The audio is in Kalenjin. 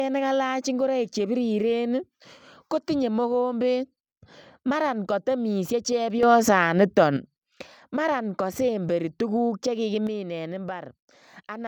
ne kalach ingoroik che biriren ii, kotinye mokombet, maran katemisie chepyosaniton, maran kasemberi tukuk che kikimin en imbar anan